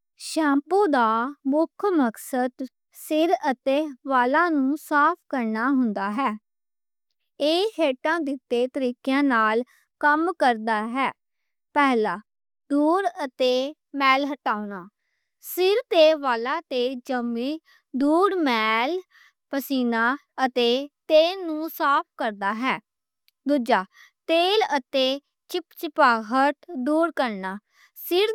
شیمپو دا مک مقصد سر اتے والاں نوں صاف کرنا ہے۔ ایہ طریقیاں نال کم لُندا ہے۔ پہلا، دھوٗر اتے میل ہٹاؤنا۔ سر تے والاں تے جمی دھوٗر میل، پسینہ اتے تیل نوں صاف کردا ہے۔ دوجا، تیل اتے چپ چپاہٹ دور کرنا۔ سر